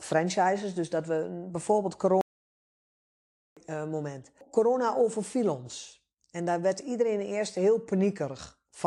franchises, dus dat we, bijvoorbeeld corona, eh, moment. Corona overviel ons. En daar werd iedereen eerst heel paniekerig